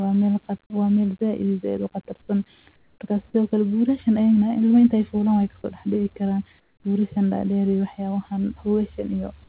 waa meel khatar, waa meel zeed iyo zeedo khatar. Sida uu ka hadlay Buureshen aynana ilmaynta ay fulan way kasoo dhacdo inay karaan. Buureshen dhaadheernii waxyahoodan haweesheena iyo